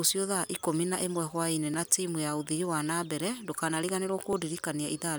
rũciũ thaa ikũmi na ĩmwe hwaĩ-inĩ na timũ ya ũthii wa na mbere ndũkanariganĩrwo kũndirikania ithaa